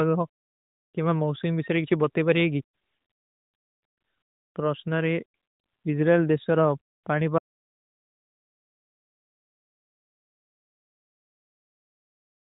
କେମା ମୌସ୍ମୀ ମିସରୀ କିଛୀ ବତେ ବରେଗୀ। ପ୍ରୋସ୍ଣାରେ ଇସ୍ରାଯଲ ଦେଶାରା ପାଣିପାଗ